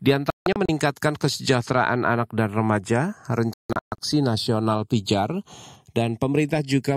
Di antaranya meningkatkan kesejahteraan anak dan remaja, rencana aksi nasional pijar, dan pemerintah juga